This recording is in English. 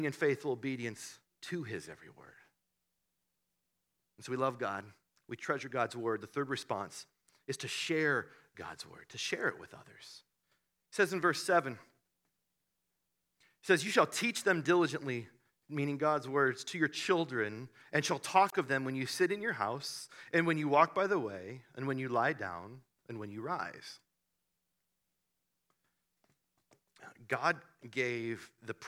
in faithful obedience to his every word. And so we love God, we treasure God's word. The third response is to share God's word, to share it with others. It says in verse 7, it says, You shall teach them diligently, meaning God's words, to your children, and shall talk of them when you sit in your house, and when you walk by the way, and when you lie down, and when you rise. God gave the